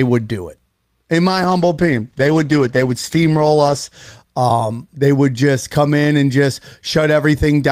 would do it. In my humble opinion, they would do it. They would steamroll us. Um, they would just come in and just shut everything